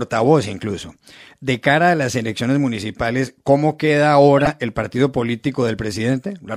portavoz incluso. De cara a las elecciones municipales, ¿cómo queda ahora el partido político del presidente, la